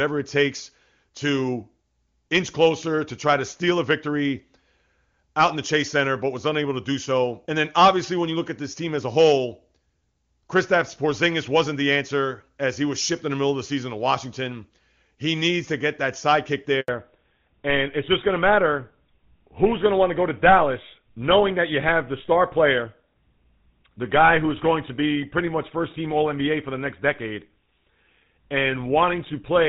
whatever it takes to inch closer to try to steal a victory out in the Chase Center, but was unable to do so. And then obviously, when you look at this team as a whole, Kristaps Porzingis wasn't the answer as he was shipped in the middle of the season to Washington. He needs to get that sidekick there and it's just going to matter who's going to want to go to Dallas, knowing that you have the star player, the guy who's going to be pretty much first team All NBA for the next decade, and wanting to